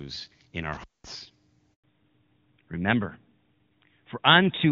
in our hearts. Remember, for unto